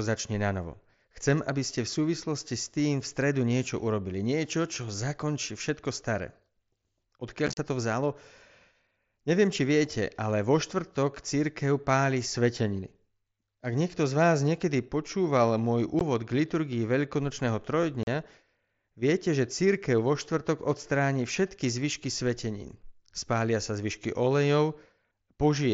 začne na novo. Chcem, aby ste v súvislosti s tým v stredu niečo urobili. Niečo, čo zakončí všetko staré. Odkiaľ sa to vzalo? Neviem, či viete, ale vo štvrtok církev páli sveteniny. Ak niekto z vás niekedy počúval môj úvod k liturgii veľkonočného trojdnia, viete, že církev vo štvrtok odstráni všetky zvyšky svetenín. Spália sa zvyšky olejov, požije